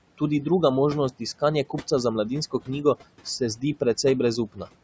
Tudi druga možnost, iskanje kupca za Mladinsko knjigo, se zdi precej brezupna.